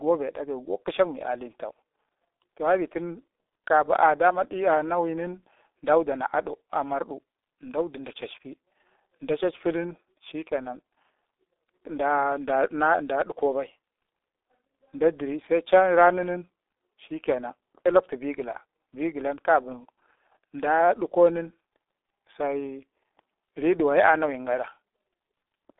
go bee ɗagai ko gəshak mi aləntau, toh a ri tun kapin a dama ɗi a 'yawunin da wuda na aɗa marɗu, daudu nin da cacpi, da cacpi du nin shikke nan "da a da ɗikau" bai da dəriu se chan rani nin shikke nan se lukwtu bigila, bigilan kabin da ɗigau nin se na bi riduwa ke nawan gara